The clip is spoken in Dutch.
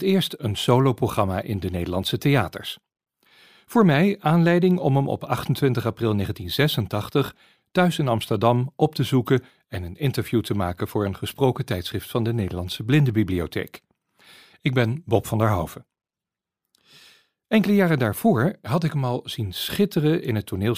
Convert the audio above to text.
eerst een soloprogramma in de Nederlandse theaters. Voor mij aanleiding om hem op 28 april 1986 thuis in Amsterdam op te zoeken en een interview te maken voor een gesproken tijdschrift van de Nederlandse Blindenbibliotheek. Ik ben Bob van der Hoven. Enkele jaren daarvoor had ik hem al zien schitteren in het toneelstuk